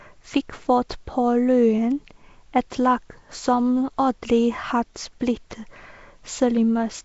fikk fart på Lyon, et lag som aldri hadde blitt seriemester.